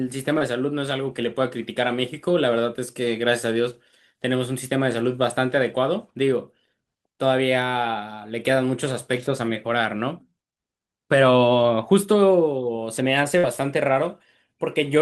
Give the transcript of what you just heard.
sistema de salud no es algo que le pueda criticar a México. La verdad es que, gracias a Dios, tenemos un sistema de salud bastante adecuado. Digo, todavía le quedan muchos aspectos a mejorar, ¿no? Pero justo se me hace bastante raro porque